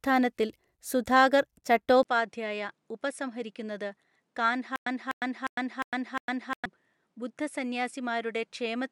അടിസ്ഥാനത്തിൽ, സുധാകർ ചട്ടോപാധ്യായ ഉപസംഹരിക്കുന്നത് കാൻഹ ബുദ്ധസന്യാസിമാരുടെ ക്ഷേമത്തിനായി